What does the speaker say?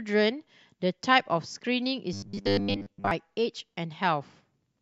children the type of screening is determined by age and health